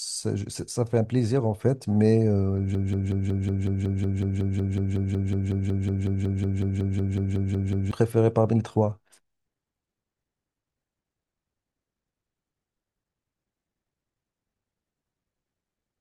je- ça- ça fait un plaisir, en fait, mais euh, je préféré parmi les trois?